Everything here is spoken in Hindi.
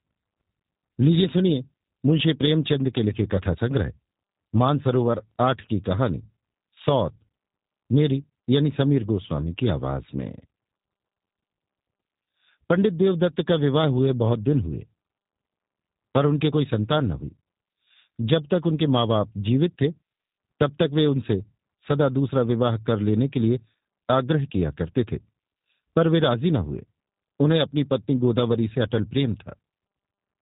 लीजिए सुनिए मुंशी प्रेमचंद के लिखे कथा संग्रह मानसरोवर आठ की कहानी सौत मेरी यानी समीर गोस्वामी की आवाज में पंडित देवदत्त का विवाह हुए बहुत दिन हुए पर उनके कोई संतान न हुई जब तक उनके माँ बाप जीवित थे तब तक वे उनसे सदा दूसरा विवाह कर लेने के लिए आग्रह किया करते थे पर वे राजी न हुए उन्हें अपनी पत्नी गोदावरी से अटल प्रेम था